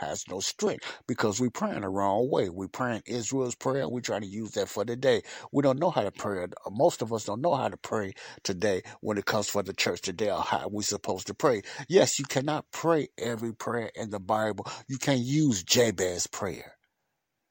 has no strength because we're praying the wrong way. We're praying Israel's prayer. We're trying to use that for today. We don't know how to pray. Most of us don't know how to pray today when it comes for the church today or how we're supposed to pray. Yes, you cannot pray every prayer in the Bible. You can't use Jabez's prayer.